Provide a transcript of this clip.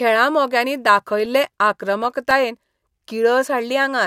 खेळा मोग्यांनी दाखयल्ले आक्रमकतायेन किळस हाडली आंगार.